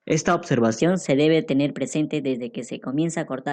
Esta observación se debe tener presente desde que se comienza a cortar